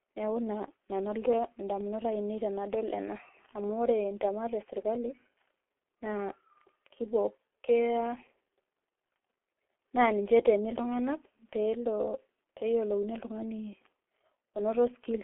Neeku ina nalotu indamunot ainei tenadol ena. Amu ore ntemat esirkali, naa kiko keya na ninche etemi iltung'anak peyiolouni oltung'ani onoto skills